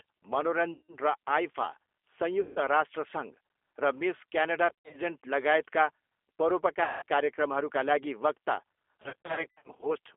मनोरञ्जन र आइफा, संयुक्त राष्ट्र सङ्घ र मिस क्यानडा पेजेन्ट लगायतका परोपकारी कार्यक्रमहरूका लागि वक्ता र कार्यक्रम होस्ट